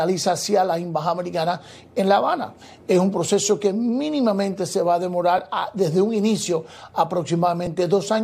canaliza hacia la Embajada Americana en La Habana. Es un proceso que mínimamente se va a demorar a desde un inicio aproximadamente dos